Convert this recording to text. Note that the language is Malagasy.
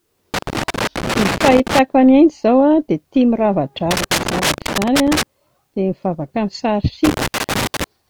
Ny fahitako an'i Inde izao a, dia tia miravadravaka zavatra izany a, dia mivavaka amin'ny sary sikotra